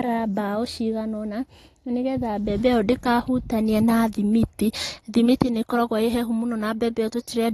mbaũ cigana ũna, nĩgetha mbembe ĩyo ndĩkahutanie na thimiti. Thimiti nĩ ĩkoragwo ĩhehu mũno na mbembe ĩyo tũtirenda